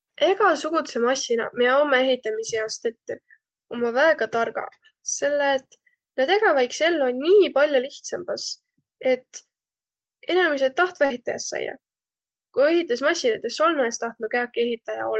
Egäsugudsõq massinaq, miä ommaq ehitämise jaos tettüq, ommaq väega targaq, selle et na tegeväq iks ello nii pall'o lihtsambas, et inemiseq tahtvaq ehitäjäs saiaq. Ku ehitüsmassinit es olnuq, es tahtnuq kiäki ehitäjä